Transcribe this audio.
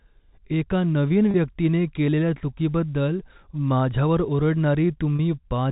एका नवीन व्यक्तीने केलेल्या चुकीबद्दल माझ्यावर ओरडणारी तुम्ही